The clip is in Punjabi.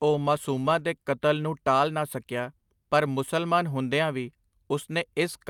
ਉਹ ਮਾਸੂਮਾਂ ਦੇ ਕਤਲ ਨੂੰ ਟਾਲ ਨਾ ਸਕਿਆ, ਪਰ ਮੁਸਲਮਾਨ ਹੁੰਦਿਆਂ ਵੀ ਉਸਨੇ ਇਸ